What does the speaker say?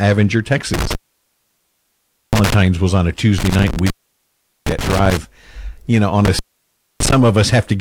Avenger, Texas, Valentine's was on a Tuesday you know, on some of us have to